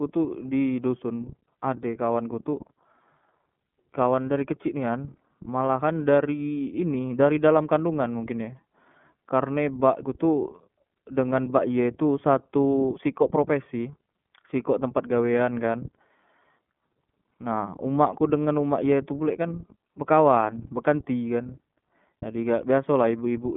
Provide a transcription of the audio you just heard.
tu di doson ade kawanku tu kawan dari kecik nian malahan dari ini dari dalam kandongan mungkin e karne bakku tu dengan bak ye tu satu sikok propesi sikok tempat gawean kan nah umak ku dengan umak ye tu pulek kan bekawan bekantikan jadi galak biasola ibuk ibuk